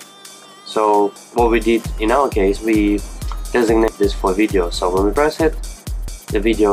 So what we did in our case, we designated this for video. So when we press it, the video